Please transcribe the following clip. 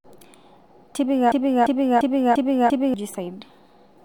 Tipika fugicide